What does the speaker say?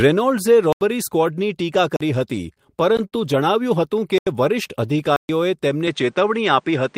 રેનોલ્ડ્સે robbery સ્ક્વોડની ટીકા કરી હતી, પરંતુ જણાવ્યું હતું કે વરિષ્ઠ અધિકારીઓએ તેમને ચેતવણી આપી હતી કે